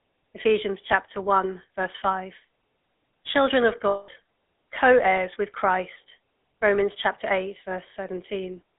Ephesians chapter 1, verse 5. Children of God, co heirs with Christ. Romans chapter 8, verse 17.